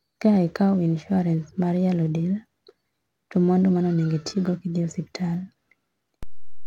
Ka ikawo insurance mar yalo del, to mano onego itigo kidhi e osuptal,